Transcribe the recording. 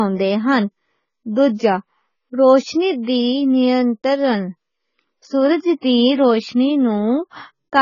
بچاؤندے ہن۔ دوجا، روشنی دا نیانترن، سورج دی روشنی نوں